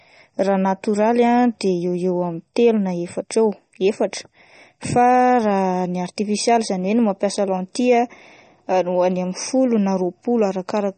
raha natoraly ah de eo eo amin'ny telo na efatra eo, efatra. Fa raha ny artifisialy izany hoe ny mampiasa lentille ah any ho any amin'ny folo na roapolo arakaraky